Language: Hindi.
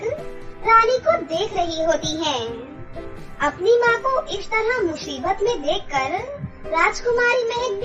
रानी को देख रही होती है अपनी माँ को इस तरह मुसीबत में देखकर राजकुमारी महक